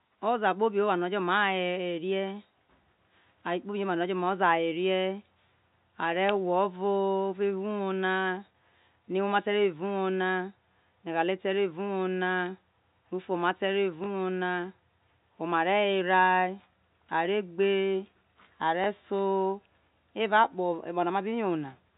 oza kpobi rue oware no go oma aye were ei aye kpobi orie oware no ojo ma oza were ei ore gwe oro evao uwo na no ewoma te rie era uwo na no eghate te ro evao uwo na ufuoma te ro evao uwo na oma re were ai are gbe are so evao akpo na ma be yo na